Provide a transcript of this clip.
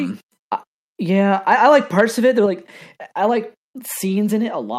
Um, I, yeah, I, I like parts of it. They're like, I like scenes in it a